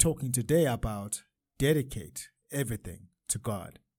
talking today about dedicate everything to God.